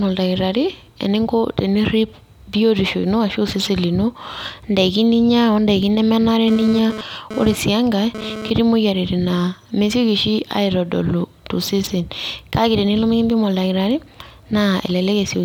oldakitari eninko teneirrip biotisho ino ashu osesen lino. Nd`aiki ninyia o nd`aiki nemenare ninyia, ore sii enkae ketii moyiaritin naa mesioki oshi aitodolu too sesen kake tenilo mikimpimo oldakitari naa elelek esiokini